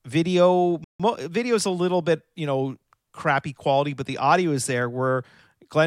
video mo- video's a little bit you know crappy quality, but the audio is there. Where Glenn